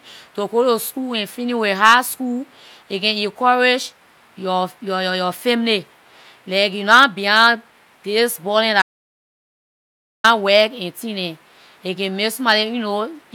to go to school and finish with high school. It can encourage yor- yor yor family. Like u nah behind this boy dem dah grona work and thing dem. Aay can make somebody ehn you know,